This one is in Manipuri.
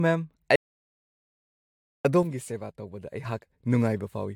ꯃꯦꯝ , ꯑꯩꯒꯤ ꯑꯗꯣꯝꯒꯤ ꯁꯦꯕꯥ ꯇꯧꯕꯗ ꯑꯩꯍꯥꯛ ꯅꯨꯡꯉꯥꯏꯕ ꯐꯥꯎꯏ꯫